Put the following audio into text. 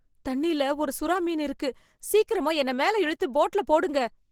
தண்ணியில ஒரு சுறா மீன் இருக்கு, சீக்கிரமா என்னை மேல இழுத்து போட்ல போடுங்க.